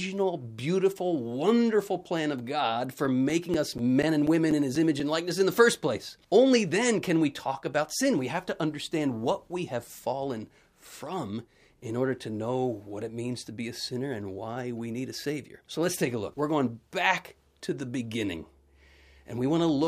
original, beautiful, wonderful plan of God for making us men and women in his image and likeness in the first place. Only then can we talk about sin. We have to understand what we have fallen from in order to know what it means to be a sinner and why we need a savior. So let's take a look. We're going back to the beginning. And we want to look